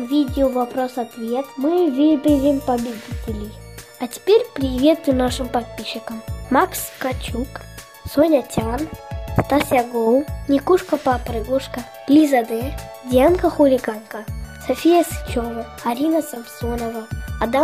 видео «Вопрос-ответ» мы выберем победителей. А теперь приветствую нашим подписчикам. Макс Качук, Соня Тян, Стасия Гоу, Никушка Папрыгушка, Лиза Д, Дианка Хулиганка. София Сычева, Арина Самсонова, Адам